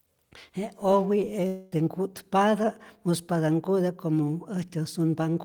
Je owi' este nku'tpatä muspatä nku'tä como äjtyä sunpa